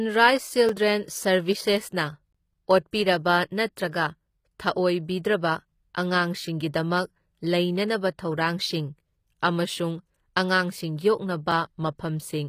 sunrise ꯆꯤꯜꯗ꯭ꯔꯦꯟꯁ ꯁꯔꯕꯤꯁꯦꯁꯅ ꯑꯣꯠꯄꯤꯔꯕ ꯅꯠꯇ꯭ꯔꯒ ꯊꯑꯣꯏꯕꯤꯗ꯭ꯔꯕ ꯑꯉꯥꯡꯁꯤꯡꯒꯤꯗꯃꯛ ꯂꯩꯅꯅꯕ ꯊꯧꯔꯥꯡꯁꯤꯡ ꯑꯃꯁꯨꯡ ꯑꯉꯥꯡꯁꯤꯡ ꯌꯣꯛꯅꯕ ꯃꯐꯝꯁꯤꯡ